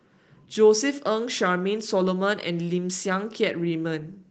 Josef Ng Charmaine Solomon and Lim Siang Keat Raymond